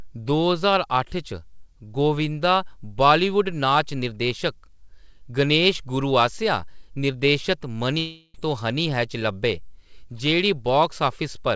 दो ज्हार अट्ठ च, गोविंदा बालीवुड नाच निर्देशक गणेश गुरू आसेआ निर्देशत `मनी तो हनी है` च लब्भे ,जेह्‌ड़ी बॉक्स ऑफिस